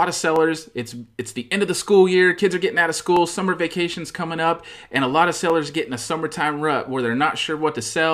of sellers, it's it's the end of the school year, kids are getting out of school, summer vacations coming up, and a lot of sellers get in a summertime rut where they're not sure what to sell,